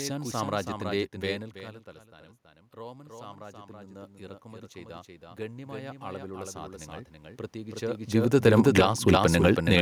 കുശാൻ സാമ്രാജ്യത്തിന്റെ വേനൽക്കാല തലസ്ഥാനം, റോമൻ സാമ്രാജ്യത്തിൽ നിന്ന് ഇറക്കുമതി ചെയ്ത ഗണ്യമായ അളവിലുള്ള സാധനങ്ങൾ, പ്രത്യേകിച്ച് വിവിധതരം ഗ്ലാസ് ഉൽപ്പന്നങ്ങൾ